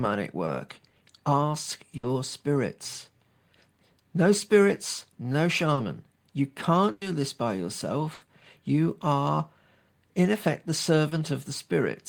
shamanic work. Ask your spirits. No spirits, no shaman. You can't do this by yourself. You are, in effect, the servant of the spirits.